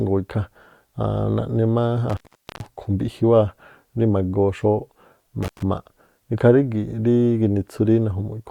eꞌngo̱o̱ ikhaa aan naꞌni má akhu̱ mbiꞌji wáa̱ rí ma̱go̱o̱ xóóꞌ ma̱jmaaꞌ. Ikhaa rígi̱ꞌ rí ginitsu rí naju̱mu̱ꞌ